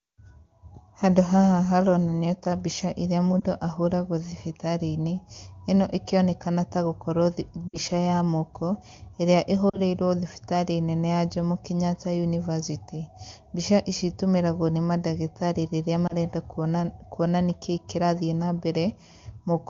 Handũ haha haronania ta mbica irĩa mũndũ ahũragwo thibitarĩ-inĩ, ĩno ĩkĩonekana ta gũkorwo mbica ya moko ĩrĩa ĩhũrĩirwo thibitarĩ nene ya Jomo kenyatta University. Mbica ici citũmĩragwo nĩ mandagĩtarĩ rĩrĩa marenda kuona nĩ kĩĩ kĩrathiĩ na mbere